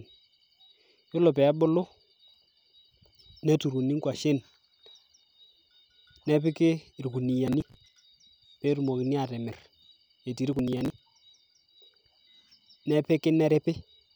yiolo peebulu neturuni inkuashen nepiki irkuniani netumokini atimirr etii irkuniani nepiki neripi